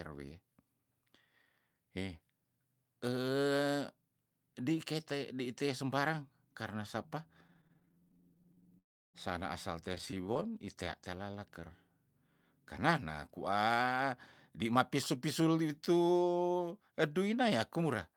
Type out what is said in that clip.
rw h dei kete dei te sembarang karna sapa sana asal te siwon itea kelalaker karna na kuah dei ma pisu pisu li witu eduina ya kumura